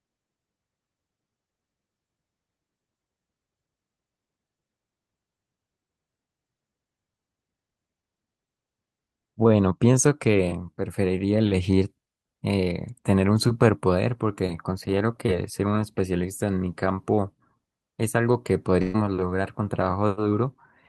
bueno, pienso que preferiría elegir eh, tener un superpoder porque considero que ser un especialista en mi campo es algo que podríamos lograr con trabajo duro